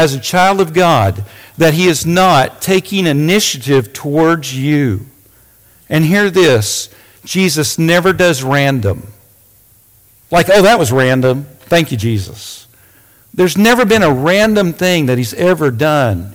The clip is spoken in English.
as a child of God that He is not taking initiative towards you? And hear this Jesus never does random. Like, oh, that was random. Thank you, Jesus. There's never been a random thing that he's ever done